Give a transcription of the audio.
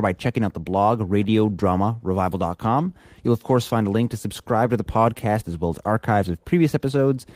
by checking out the blog, radiodramarevival.com. You'll, of course, find a link to subscribe to the podcast as well as archives of previous episodes